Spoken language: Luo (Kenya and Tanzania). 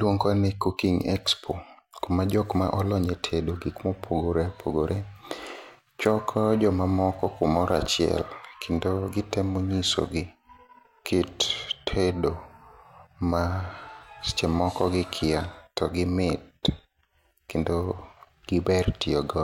luongoni cooking expo kumajokma olony e tedo gikma opogore opogore choko jomamoko kumoro nachiel, kendo gitemo nyisogi kit tedo masechemoko gikia to gimit kendo giber tiyo